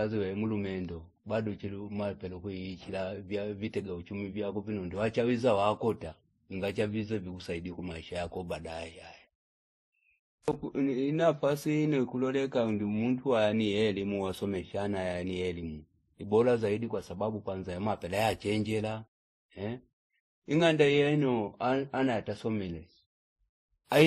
ikazi uchili wewe mlumendo bado uchiloma umapela ukujikila ivitega uchimi vyako vino nanta wachawiza wakota ngachavize vikusaidie kumaisha yako badaye, inafasi ino ikuloleka ngumutu waya ni elimu wasomeha ana yaya nielimu bora zaidi kwasababu kwanza yamapela yachenjela eh n’ganda iyenu anata yatosomile